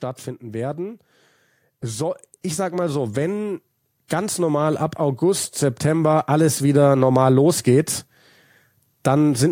stattfinden werden. So, ich sag mal so, wenn ganz normal ab August, September alles wieder normal losgeht, dann sind